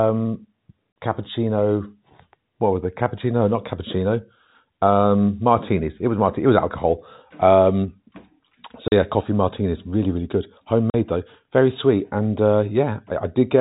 um, cappuccino. What was the cappuccino? Not cappuccino. Um, martinis. It was martini. It was alcohol. Um, so yeah, coffee martini is really really good. Homemade though, very sweet. And uh, yeah, I, I, did